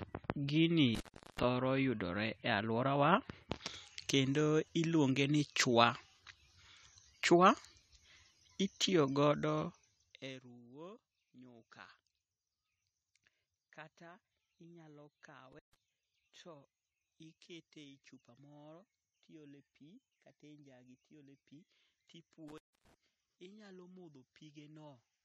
Gini thoro yudore e lauora wa kendo iluonge ni chwa. Chwa itiyo godo e ruwo nyuka. Kata inyalo kawe to ikete e chupa moro ti ole pi kata e njagi ti ole pi ti puoye. Inyalo modho pige no.